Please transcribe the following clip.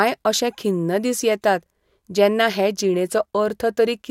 अशे खिन्न दिस येतात जेन्ना हे जिणेचो अर्थ तरी